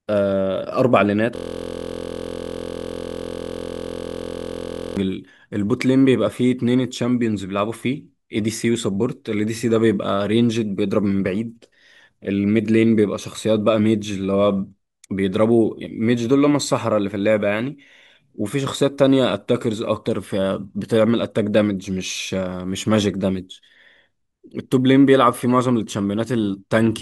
آه، أربع لينات وجونجل البوت لين بيبقى فيه اتنين تشامبيونز بيلعبوا فيه اي دي سي وسبورت الاي دي سي ده بيبقى رينجد بيضرب من بعيد الميد لين بيبقى شخصيات بقى ميج اللي هو بيضربوا ميج دول اللي هم الصحراء اللي في اللعبة يعني وفي شخصيات تانية اتاكرز اكتر في بتعمل اتاك دامج مش مش ماجيك دامج التوب لين بيلعب في معظم التشامبيونات التانكي